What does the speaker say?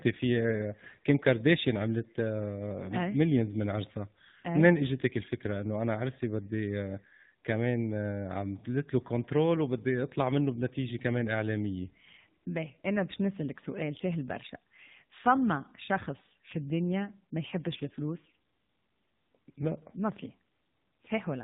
في آه، كيم كارداشيان عملت مليونز آه، إيه. من عرسها إيه. منين اجتك الفكره انه انا عرسي بدي آه، كمان عملت له كنترول وبدي اطلع منه بنتيجه كمان اعلاميه بيه انا باش نسالك سؤال سهل برشا فما شخص في الدنيا ما يحبش الفلوس لا ما في صحيح ولا